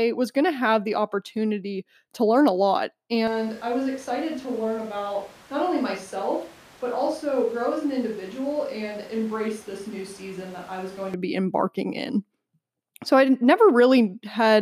was going to have the opportunity to learn a lot. And I was excited to learn about not only myself, but also grow as an individual and embrace this new season that I was going to be embarking in. So I never really had